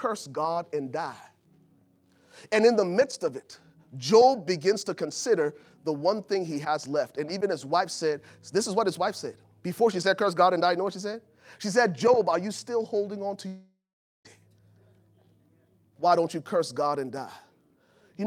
Curse God and die. And in the midst of it, Job begins to consider the one thing he has left. And even his wife said, This is what his wife said. Before she said, Curse God and die, you know what she said? She said, Job, are you still holding on to Why don't you curse God and die? You